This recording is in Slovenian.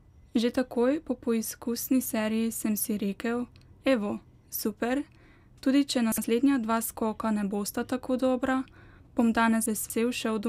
Že takoj po poizkusni seriji sem si rekel, evo, super, tudi če naslednja dva skoka ne bosta tako dobra, bom danes vesel šel